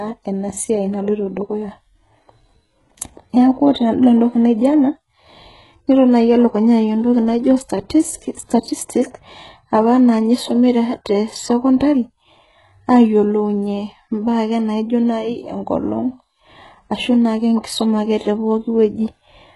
enasiai naloito dukuya. Neeku tenadol entoki naija ena, nelo nai elukunya ai entoki naijo statistics, apa ninye isumu te secondary, ayiolounye imbaa ake naijo nai enkolong, ashu naake enkisuma ake tepooki wueji.